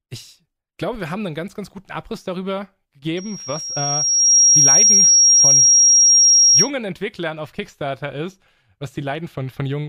Ich glaube, wir haben einen ganz, ganz guten Abriss darüber gegeben, was äh, die Leiden von jungen Entwicklern auf Kickstarter ist, was die Leiden von, von jungen